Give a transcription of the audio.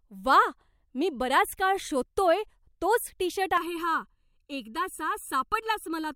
व्वा! मी बराच काळ शोधतोय तोच टी शर्ट आहे हा. एकदाचा सापडलाच मला